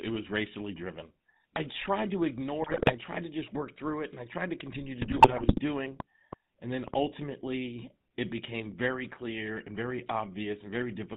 it was racially driven. I tried to ignore it. I tried to just work through it and I tried to continue to do what I was doing. And then ultimately it became very clear and very obvious and very